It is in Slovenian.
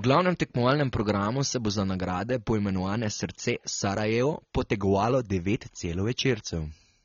glavnem tekmovalnem programu se bo za nagrade, poimenovane srce Sarajevo, potegovalo devet celovečercev.